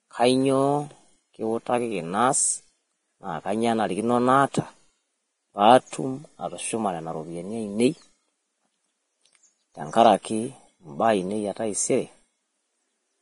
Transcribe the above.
kainyioo kiutakiki naas, naa kanyioo enarikino naata pee ashum iropiyiani aainei